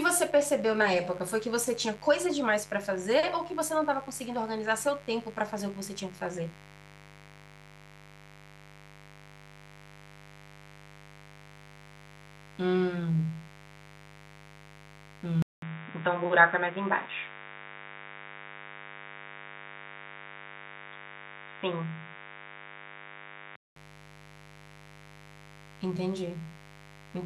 você percebeu na época foi que você tinha coisa demais para fazer ou que você não estava conseguindo organizar seu tempo para fazer o que você tinha que fazer? Hum, hum. Então o buraco é mais embaixo. Sim, entendi,